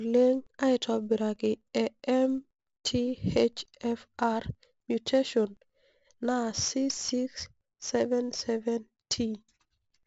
oleng aitobiraki e MTHFR mutation, naa C677T.